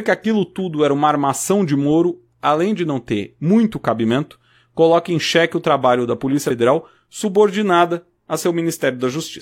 que aquilo tudo era uma armação de Moro, além de não ter muito cabimento, coloca em xeque o trabalho da Polícia Federal subordinada a seu Ministério da Justiça.